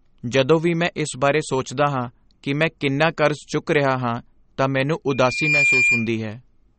ਜਦੋਂ ਵੀ ਮੈਂ ਇਸ ਬਾਰੇ ਸੋਚਦਾ ਹਾਂ ਕਿ ਮੈਂ ਕਿੰਨਾ ਕਰਜ਼ਾ ਚੁੱਕ ਰਿਹਾ ਹਾਂ ਤਾਂ ਮੈਨੂੰ ਉਦਾਸੀ ਮਹਿਸੂਸ ਹੁੰਦੀ ਹੈ।